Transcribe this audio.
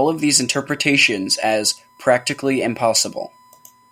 of these interpretations as "practically impossible".